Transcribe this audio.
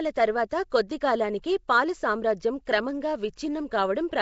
తర్వాత కొద్దికాలానికే పాల సామ్రాజ్యం క్రమంగా విచ్ఛిన్నం కావడం